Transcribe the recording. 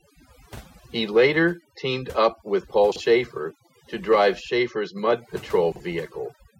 He later teamed up with Paul Shafer to drive Shafer's Mud Patrol vehicle.